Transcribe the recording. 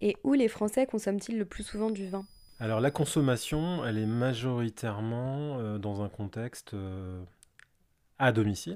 Et où les Français consomment-ils le plus souvent du vin Alors la consommation, elle est majoritairement dans un contexte à domicile,